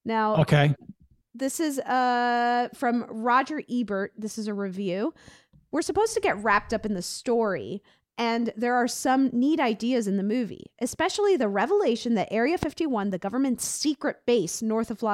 Now, okay. This is uh from Roger Ebert. This is a review. We're supposed to get wrapped up in the story, and there are some neat ideas in the movie, especially the revelation that Area 51, the government's secret base north of Las